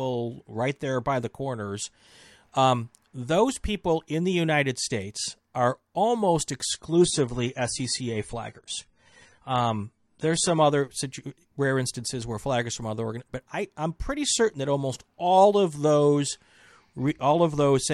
people right there by the corners, um, those people in the United States are almost exclusively SCCA flaggers. Um, there's some other situ- rare instances where flaggers from other organ, but I I'm pretty certain that almost all of those re- all of those